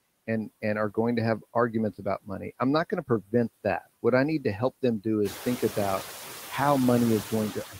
and and are going to have arguments about money. I'm not going to prevent that. What I need to help them do is think about how money is going to